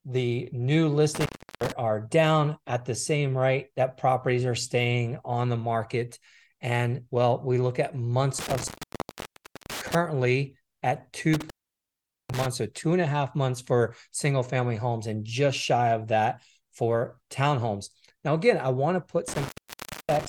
the new listings are down at the same rate that properties are staying on the market. And well, we look at months currently at months, so two and a half months for single family homes and just shy of that for townhomes. Now, again, I want to put